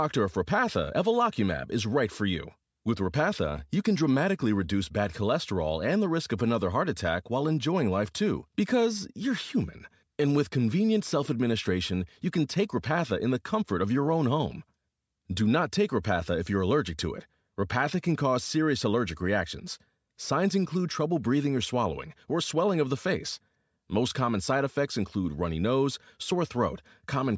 doctor if Repatha evolocumab is right for you. With Repatha, you can dramatically reduce bad cholesterol and the risk of another heart attack while enjoying life too, because you're human. And with convenient self administration, you can take Repatha in the comfort of your own home. Do not take Repatha if you're allergic to it. Repatha can cause serious allergic reactions. Signs include trouble breathing or swallowing, or swelling of the face. Most common side effects include runny nose, sore throat, common